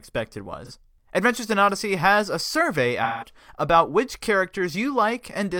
unexpected was. Adventures in Odyssey has a survey about which characters you like and